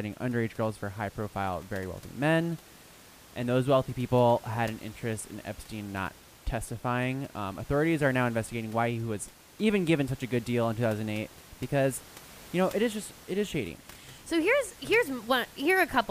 underage girls for high profile, very wealthy men. And those wealthy people had an interest in Epstein not testifying. Um, authorities are now investigating why he was even given such a good deal in 2008 because you know, it is just it is shady. So here's here's one here are a couple